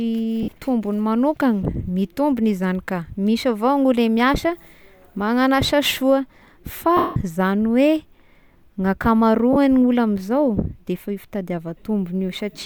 tombogny manokagna mitombigna izagny ka misy avao ny olo miasa magnano asa soa fa izany hoe ny akamaroa ny olo amizao defa io fitadiava tombony io satria